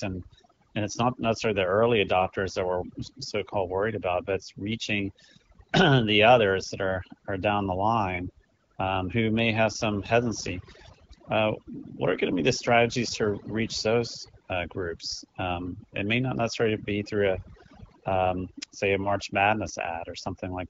And, and it's not necessarily the early adopters that we're so called worried about, but it's reaching the others that are are down the line um, who may have some hesitancy. Uh, what are going to be the strategies to reach those uh, groups? Um, it may not necessarily be through a um, say a March Madness ad or something like